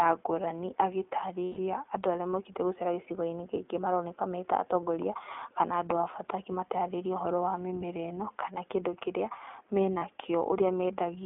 ngũrani agĩtarĩria andũ arĩa mokĩte gũcera gĩcigo-inĩ gĩkĩ maroneka me ta atongoria kana andũ a bata akĩmatarĩria ũhoro wa mĩmera ĩno kana kĩndũ kĩrĩa menakĩo, ũrĩa mendagia,